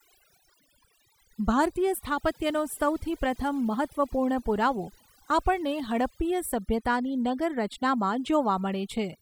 ભારતીય સ્થાપત્યનો સૌથી પ્રથમ મહત્ત્વપૂર્ણ પુરાવો આપણને હડપ્પીય સભ્યતાની નગર રચનામાં જોવા મળે છે.